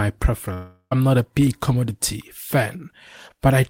my preference. I'm not a big commodity fan. But I